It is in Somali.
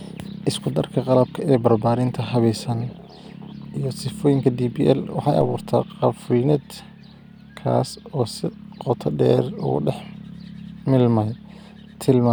Isku darka qalabka ee barbaarinta habaysan iyo sifooyinka DPL waxay abuurtaa qaab fulineed kaas oo si qoto dheer ugu dhex milmay tilmaamaha